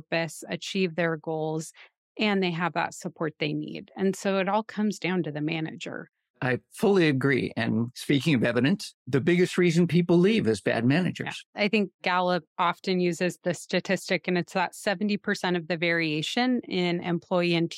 purpose, achieve their goals, and they have that support they need. And so it all comes down to the manager. I fully agree. And speaking of evidence, the biggest reason people leave is bad managers. Yeah. I think Gallup often uses the statistic, and it's that 70% of the variation in employee and